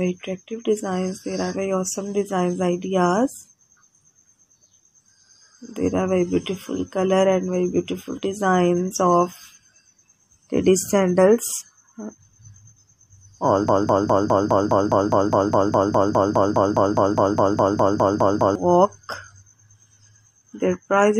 very attractive designs, there are very awesome designs, ideas there are very beautiful color and very beautiful designs of ladies sandals all walk their prices